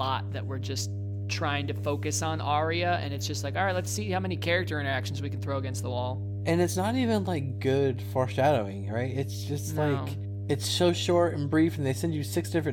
plot that we're just trying to focus on Arya, and it's just like, all right, let's see how many character interactions we can throw against the wall. And it's not even like good foreshadowing, right? It's just no. like it's so short and brief, and they send you six different